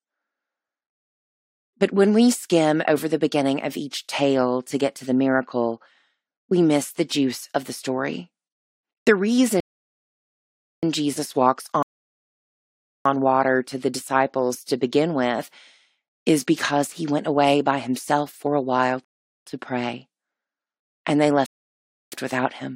But when we skim over the beginning of each tale to get to the miracle, we miss the juice of the story. The reason Jesus walks on water to the disciples to begin with is because he went away by himself for a while to pray, and they left without him.